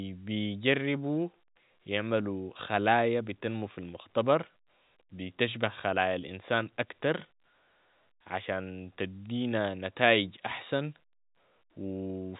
بيجربوا يعملوا خلايا بتنمو في المختبر بتشبه خلايا الإنسان أكتر عشان تدينا نتائج أحسن و